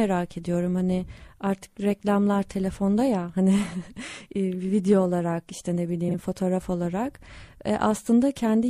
merak ediyorum hani artık reklamlar telefonda ya hani e, video olarak işte ne bileyim fotoğraf olarak e, aslında kendi